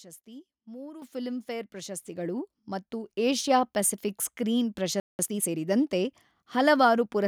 ಪ್ರಶಸ್ತಿ, ಮೂರು ಫಿಲ್ಮ್‌ಫೇರ್ ಪ್ರಶಸ್ತಿಗಳು ಮತ್ತು ಏಷ್ಯಾ ಪೆಸಿಫಿಕ್ ಸ್ಕ್ರೀನ್ ಪ್ರಶಸ್ತಿ ಸೇರಿದಂತೆ ಹಲವಾರು